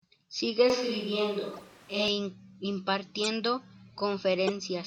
Sigue escribiendo e impartiendo conferencias.